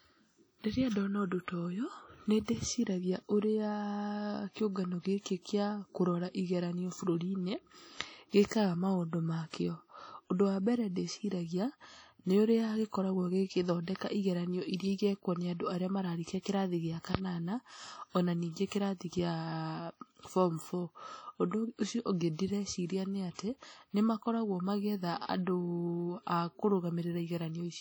Rĩrĩa ndona ũndũ ta ũyũ, nĩ ndĩciragia ũrĩa kĩũngano gĩkĩ gĩa kũrora igeranio bũrũri-inĩ gĩkaga maũndũ makĩo. Ũndũ wambere ndĩciragia, nĩ ũrĩa gĩkoragwo gĩgĩthondeka igeranio iria igekwo nĩ andũ arĩa mararĩkia kĩrathi gĩa kanana, ona ningĩ kĩrathi gĩa form four. Ũndũ ũcio ũngĩ ndĩreciria nĩ atĩ, nĩ makoragwo magĩetha andũ akũrũgamĩrĩra igaranio